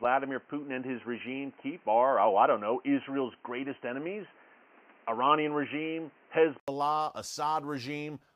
Vladimir Putin and his regime keep are, oh, I don't know, Israel's greatest enemies Iranian regime, Hezbollah, Assad regime,